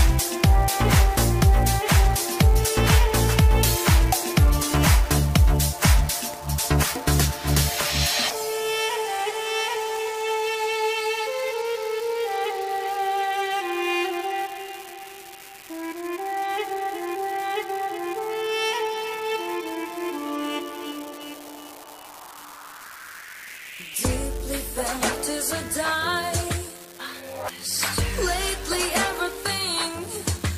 Deeply felt as I die. Lately,